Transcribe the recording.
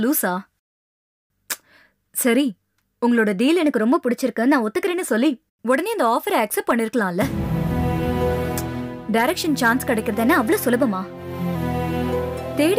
லூசா சரி உங்களோட டீல் எனக்கு ரொம்ப பிடிச்சிருக்கு நான் ஒத்துக்கிறேன்னு சொல்லி உடனே இந்த ஆஃபரை அக்செப்ட் பண்ணிருக்கலாம்ல டைரக்ஷன் சான்ஸ் கிடைக்கிறது என்ன அவ்வளவு சுலபமா தேடி